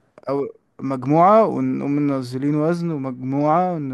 او مجموعة ونقوم منزلين وزن ومجموعة وننزل